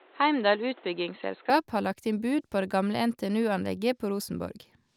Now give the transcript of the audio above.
Heimdal utbyggingsselskap har lagt inn bud på det gamle NTNU-anlegget på Rosenborg.